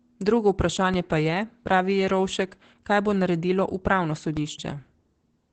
Drugo vprašanje pa je, pravi Jerovšek, kaj bo naredilo upravno sodišče.